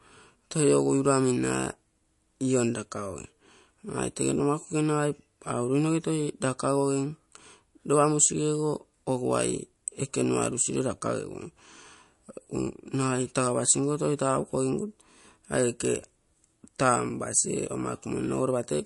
toi ogui ura minna ion lakago gim nagai tege nomakuge nagai ouruinoge toi lakagogim. lopa musigego oguai ekenua orusiro kakagegui. nagai nagai pasinko toi taukogim, aike tanpasi e ama ekumonno go lopa tee ike